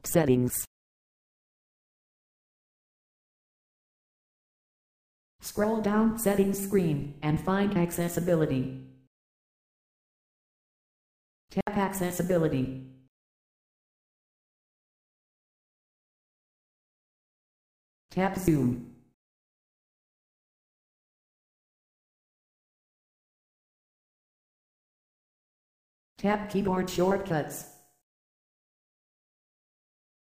Settings. Scroll down Settings screen and find Accessibility. Tap Accessibility. Tap zoom. Tap keyboard shortcuts